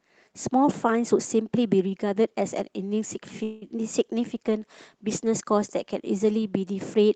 small fines would simply be regarded as an business cost that can easily be defrayed